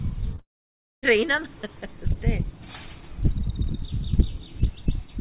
rennen, das ist der.